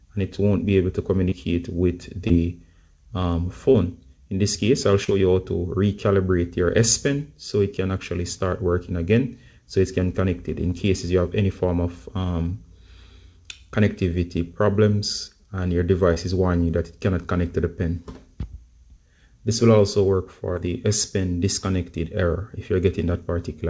and it won't be able to communicate with the um, phone. In this case, I'll show you how to recalibrate your S Pen so it can actually start working again so it can connect it in cases you have any form of um, connectivity problems and your device is warning you that it cannot connect to the pen. This will also work for the S Pen disconnected error if you're getting that particular